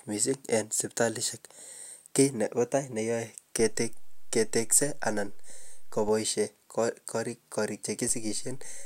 missingi sipitalishek. Kit nebo tai neyoe ketekse an koboishen korik chekisikishen